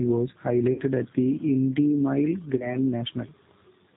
was highlighted at the Indy Mile Grand National.